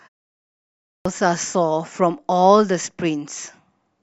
calves are sore from all the sprints